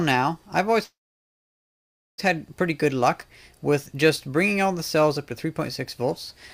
now, I've always had pretty good luck with just bringing all the cells up to 3.6 volts.